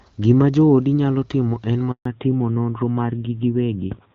Gima joodi nyalo timo en mana timo nonro margi giwegi.